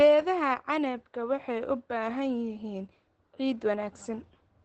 Geedaha canabka waxay u baahan yihiin ciid wanaagsan.